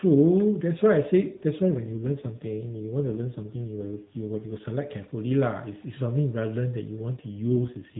true that's why I say that's why when you learn something when you want to learn something you will you will you will select carefully lah it's it's something relevant that you want to use you see